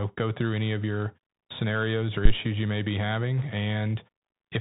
go through any of your scenarios or issues you may be having and if